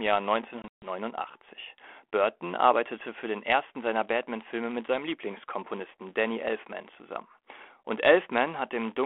Jahr 1989. Burton arbeitete für den ersten seiner Batman-Filme mit seinem Lieblingskomponisten Danny Elfman zusammen. Und Elfman hat dem